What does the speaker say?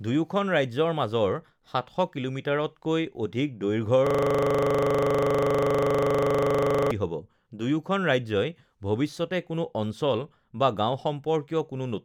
দুয়োখন ৰাজ্যৰ মাজৰ ৭০০ কিলোমিটাৰতকৈ অধিক দৈৰ্ঘৰ হ ব, দুয়োখন ৰাজ্যই ভৱিষ্যতে কোনো অঞ্চল বা গাওঁ সম্পৰ্কীয় কোনো